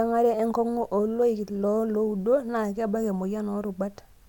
eyiang'are enkung'u oloik loo looudo naa kebak emoyian oorubat.